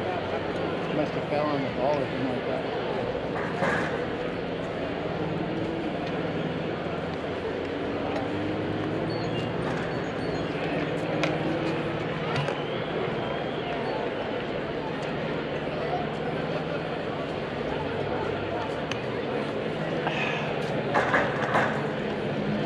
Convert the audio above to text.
fell on the ball or something like